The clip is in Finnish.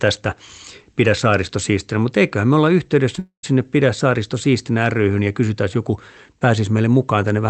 tästä Pidä saaristo siistinä, mutta eiköhän me olla yhteydessä sinne Pidä saaristo siistinä ryhyn ja kysytään, jos joku pääsisi meille mukaan tänne